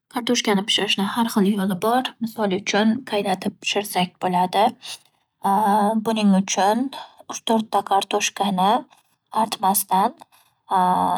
﻿Kartoshkani pishirishni har xil yo'li bor. Misol uchun qaynatib pishirsak bo'ladi. Buning uchun uch to'rtta kartoshkani archmasdan